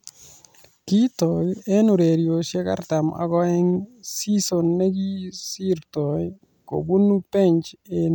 Kitok eng ureriosyek artam ak oeng season nekosirtoi ,kobunu bench eng